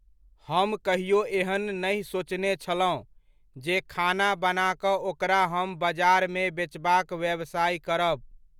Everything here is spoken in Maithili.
हम कहियो एहन नहि सोचने छलहुँ, जे खाना बना कऽ ओकरा हम बजारमे बेचबाक व्यवसाय करब।